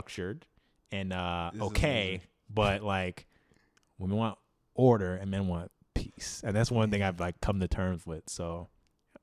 structured and uh okay, but like women want order and men want peace. And that's one thing I've like come to terms with. So